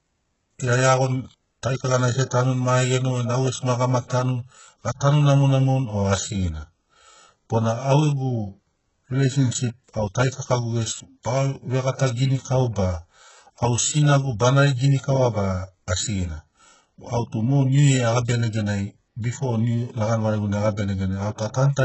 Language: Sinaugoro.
gia e iagoni tarikakana gesi e tanuni ma e genogoini au gesi ma ga tanuni ga tanu namonamoni ba asigina bona au gegu rileisinsip au tarikakagu gesi gave gata ginikauni ba au sinagu ba nari ginikaua ba asigina au tum o niu yia e gabiani neganai befo niu lagani variguna e gabiani neganai au to a tanu